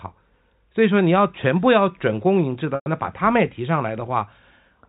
好，所以说你要全部要准公营制的那把他们也提上来的话。